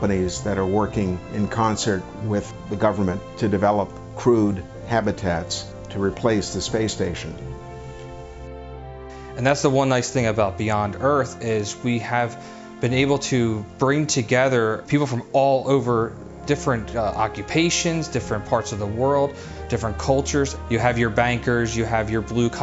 companies that are working in concert with the government to develop crewed habitats to replace the space station. And that's the one nice thing about Beyond Earth is we have been able to bring together people from all over different uh, occupations, different parts of the world, different cultures. You have your bankers, you have your blue